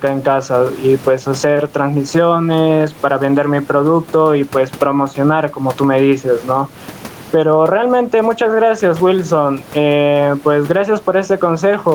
acá en casa y pues hacer transmisiones para vender mi producto y pues promocionar, como tú me dices, ¿no? Pero realmente muchas gracias, Wilson. Eh, pues gracias por ese consejo